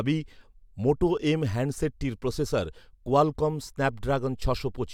দাবি, Moto M হ্যান্ডসেটটির processor Qualcomm Snapdragon ছশো